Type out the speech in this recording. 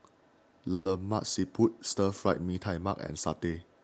Lemak Siput Stir Fry Mee Tai Mak and Satay